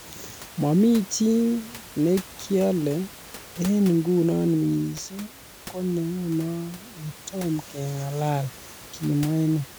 "Mamii chii ne keale eng nguno missing ko ne unoo netomo keng'alal",kimwa inne.